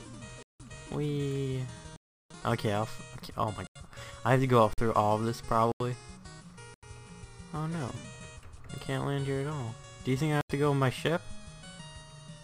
We. Okay, I'll. Okay, oh my god. I have to go through all of this probably. Oh no. I can't land here at all. Do you think I have to go with my ship?